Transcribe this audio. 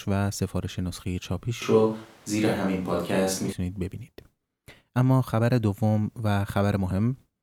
و سفارش نسخه چاپیش رو زیر همین پادکست میتونید ببینید. اما خبر دوم و خبر مهم